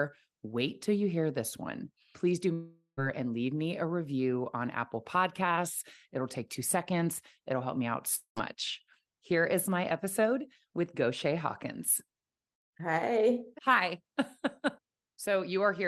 Wait till you hear this one. Please do favor and leave me a review on Apple Podcasts. It'll take two seconds, it'll help me out so much. Here is my episode with Gocha Hawkins. Hi. Hi. so you are here